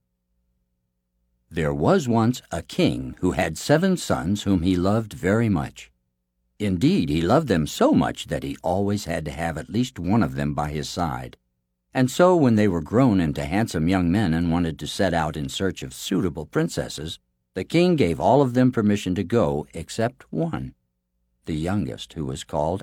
There was once a king who had seven sons whom he loved very much. Indeed, he loved them so much that he always had to have at least one of them by his side. And so, when they were grown into handsome young men and wanted to set out in search of suitable princesses, the king gave all of them permission to go except one, the youngest, who was called